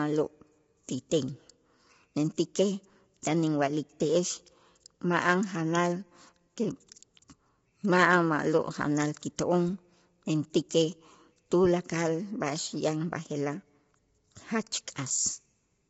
ma'lo' ti ten, mentäkej tan inwa'likte'ex ma'an janal que ma'an ma'lo' janal kito'on, mentäkej tulakal b'a'ax yan b'aje'laj jach k'as.